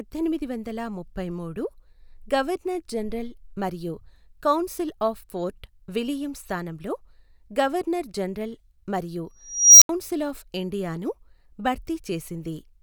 పద్దెనిమిదివందల ముప్పైమూడు, governor general మరియు council of Fort William స్థానంలో గవర్నర్ జనరల్ మరియు కౌన్సిల్ ఆఫ్ ఇండియాను భర్తీ చేసింది.